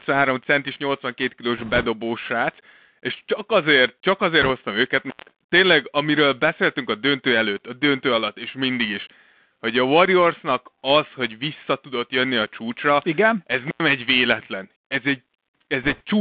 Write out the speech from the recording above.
centis, 82 kilós bedobó srác, és csak azért, csak azért hoztam őket, tényleg, amiről beszéltünk a döntő előtt, a döntő alatt, és mindig is, hogy a Warriorsnak az, hogy vissza tudott jönni a csúcsra, Igen? ez nem egy véletlen. Ez egy ez egy